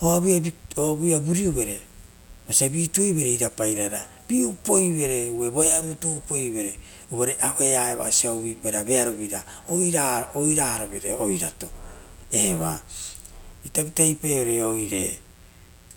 ia vuriuvere ra vi upoivere evo ia ira pairara vi upoi vere uvare voeanitu uposivere uvare awea eva osia vearovina oiraro vere oirato eva, vitavitavi